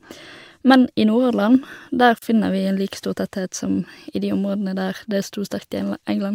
Men i Nordhordland der finner vi en like stor tetthet som i de områdene der det stod sterkt i enla England.